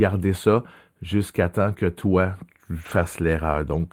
garder ça jusqu'à temps que toi, tu fasses l'erreur. Donc,